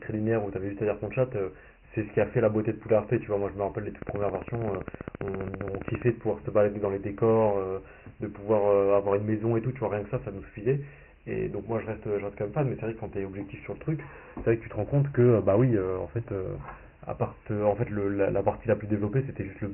très linéaire où t'avais juste à lire ton chat, euh, c'est ce qui a fait la beauté de Poula R P Tu vois, moi, je me rappelle les toutes premières versions, euh, on, on kiffait de pouvoir se balader dans les décors, euh, de pouvoir euh, avoir une maison et tout. Tu vois, rien que ça, ça nous suffisait. Et donc, moi, je reste, je reste quand même fan, mais c'est vrai que quand t'es objectif sur le truc, c'est vrai que tu te rends compte que, euh, bah oui, euh, en fait. euh, à part, euh, en fait, le- la, la partie la plus développée, c'était juste le